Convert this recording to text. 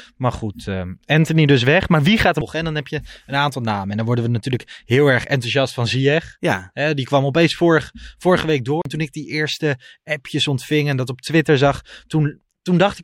Maar goed, uh, Anthony dus weg. Maar wie gaat hem opvolgen? En dan heb je een aantal namen. En dan worden we natuurlijk heel erg enthousiast van Ziyech. Ja. die kwam opeens vorig, vorige week door. toen ik die eerste appjes ontving en dat op Twitter zag, toen, toen dacht ik